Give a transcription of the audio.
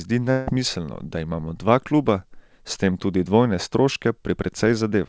zdi nesmiselno, da imamo dva kluba, s tem tudi dvojne stroške pri precej zadevah.